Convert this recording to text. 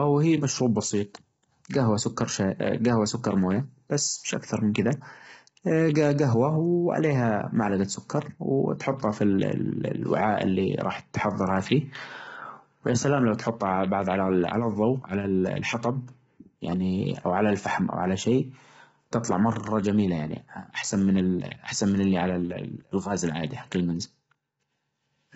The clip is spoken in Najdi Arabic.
حاجة فيها يعني فل